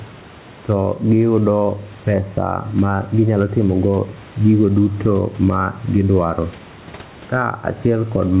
to giyudo pesa maginyalo timogo gigo duto magidwaro. Kaachiel kod